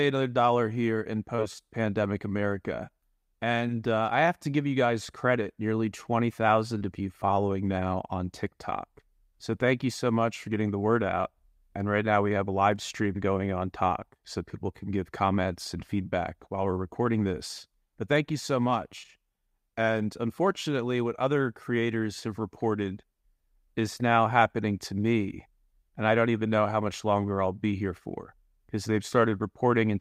another dollar here in post pandemic America. And uh, I have to give you guys credit nearly 20,000 of you following now on TikTok. So thank you so much for getting the word out. And right now we have a live stream going on Talk so people can give comments and feedback while we're recording this. But thank you so much. And unfortunately, what other creators have reported is now happening to me. And I don't even know how much longer I'll be here for because they've started reporting and